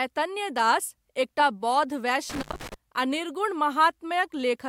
चैतन्य दास, एकटा बौद्ध वैष्णव, आ निर्गुण माहात्म्यक लेखक